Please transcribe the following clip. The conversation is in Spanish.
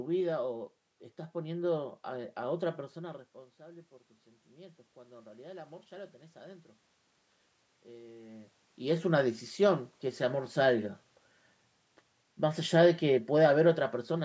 vida o estás poniendo a, a otra persona responsable por tus sentimientos, cuando en realidad el amor ya lo tenés adentro. Eh, y es una decisión que ese amor salga. Más allá de que pueda haber otra persona